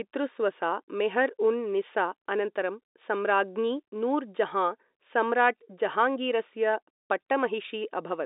पितृस्वसा मेहर् उन् निस्सा अनन्तरं सम्राज्ञी नूर् जहाँ, सम्राट् जहाङ्गीरस्य पट्टमहिषी अभवत्।